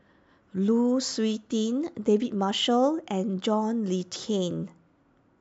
Lu Suitin David Marshall and John Le Cain